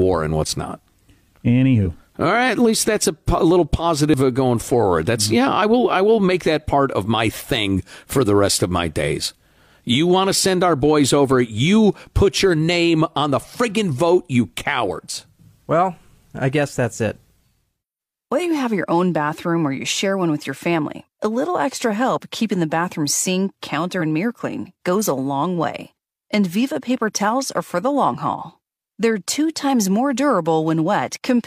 war and what's not. Anywho. All right, at least that's a, po- little positive uh, going forward. That's mm-hmm. yeah, I will I will make that part of my thing for the rest of my days. You want to send our boys over, you put your name on the friggin' vote, you cowards. Well, I guess that's it. Whether you have your own bathroom or you share one with your family, a little extra help keeping the bathroom sink, counter, and mirror clean goes a long way. And Viva paper towels are for the long haul. They're two times more durable when wet compared